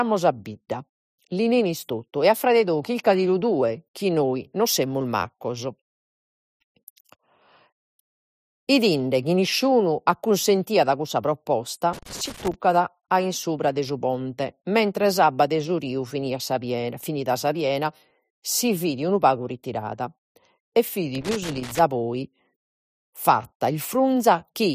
a bidda, e a frade tou chilcadilu tue, chi noi no semus maccos. 'Idende chi nisciunu cunsenteit a cussa proposta, si tuccat a in subra de su ponte mentres s'abba de su riu, finiat sa piena, si fit una pagu retirada e fit pius luzziga, poi, fatt'a isfrunza, chi